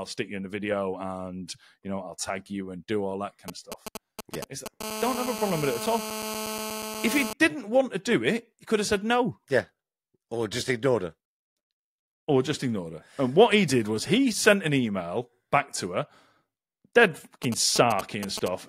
stick you in the video and you know I'll tag you and do all that kind of stuff. Yeah. It's, don't have a problem with it at all. If he didn't want to do it, he could have said no. Yeah. Or just ignored her. Or just ignored her. And what he did was he sent an email back to her, dead fucking sarky and stuff.